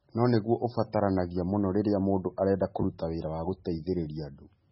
no nĩguo ũbataranagia mũno rĩrĩa mũndũ arenda kũruta wĩra wa gũteithĩrĩria andũ.